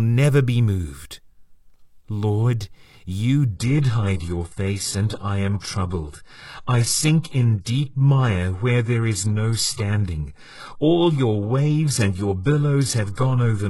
never be moved. Lord, you did hide your face, and I am troubled. I sink in deep mire where there is no standing. All your waves and your billows have gone over